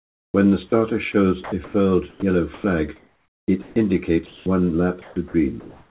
When the starter shows a furled yellow flag, it indicates one lap to green.